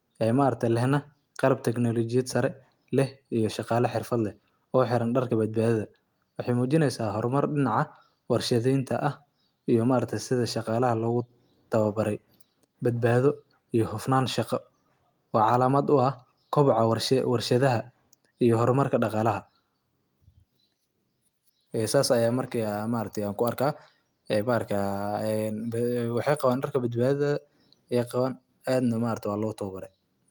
oo maarkte lehna qalab teknolijyaad qebta sare leh iyo hirfad iyo shaqo leh oo hiraan darka badbadatadha waxey mujiineysa warshadeynta ah iyo sidha shaqalaha lo tawa bare badbadho iyo hufnaan iyo shaqo oo calaamad uu ah kobucaa warshadaha iyo hormaarka daqaalaha saas aya marka ku arka ee waxey qawan darka badbadadha aadna waa lo tawabare